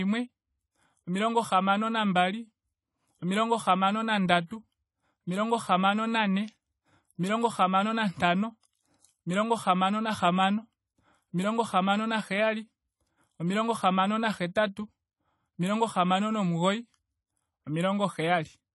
heyali. omilongo hamano na hetatu. omilongo hamano nomugoyi. omilongo heyali